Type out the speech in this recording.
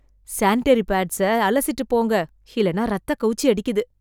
sanitary பேட்ஸ்ஐ அலசிட்டு போடுங்க இல்லைனா இரத்த கவுச்சி அடிக்கிது